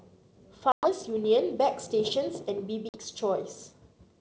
Farmers Union Bagstationz and Bibik's Choice